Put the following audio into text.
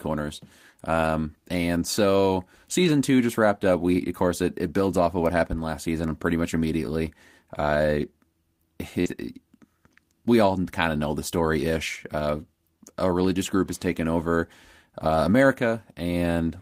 corners. Um, and so season two just wrapped up. We, of course, it, it builds off of what happened last season pretty much immediately. Uh, it, it, we all kind of know the story ish. Uh, a religious group has taken over uh, America, and